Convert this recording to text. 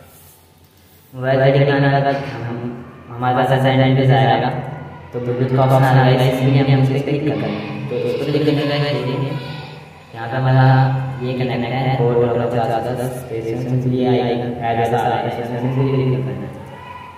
mobile setting में आने के बाद हम हमारे पास ऐसा इंटरफेस आएगा तो ब्लूटूथ का ऑप्शन आ जाएगा सिंपली हम इस पर क्लिक कर लें तो इस पर क्लिक करने के बाद देखिए यहाँ पर हमारा ये कनेक्ट है बोर्ड ड्रॉपर चार सौ दस तो इसमें सिंपली ये आइकन एरो सा आ रहा है इस पर हमें सिंपली क्लिक करना है